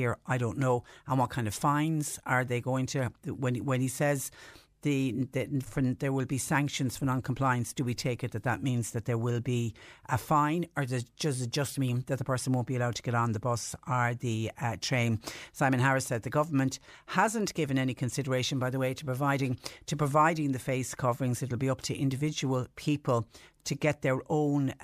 here, I don't know. And what kind of fines are they going to? When when he says the, the for, there will be sanctions for non-compliance. Do we take it that that means that there will be a fine, or does, does it just mean that the person won't be allowed to get on the bus or the uh, train? Simon Harris said the government hasn't given any consideration, by the way, to providing to providing the face coverings. It'll be up to individual people to get their own